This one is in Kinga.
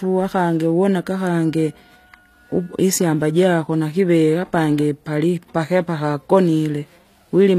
akangi uona kakange, u- isyamba jako nakivika apangi pali pake pakagonile wirima